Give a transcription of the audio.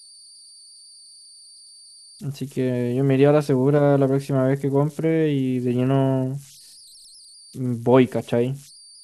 Así que yo me iría a la segura la próxima vez que compre y de lleno mm, voy, ¿cachai?